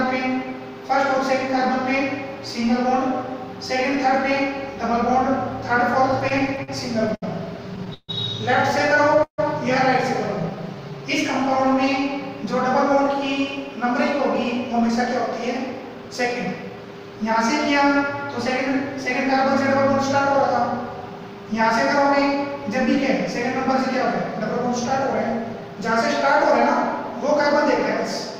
पे फर्स्ट और second carbon पे सिंगल बॉन्ड सेकंड थर्ड पे डबल बॉन्ड थर्ड फोर्थ पे सिंगल बॉन्ड लेफ्ट से करो या राइट से करो इस कंपाउंड में जो डबल बॉन्ड की नंबरिंग होगी वो हमेशा क्या होती है सेकंड यहाँ से किया तो सेकंड सेकंड कार्बन से डबल बॉन्ड स्टार्ट हो रहा था यहाँ से करोगे जब भी क्या सेकंड नंबर से क्या हो रहा है डबल बॉन्ड स्टार्ट हो रहा है जहाँ से स्टार्ट हो रहा है ना वो कार्बन देख रहे हैं बस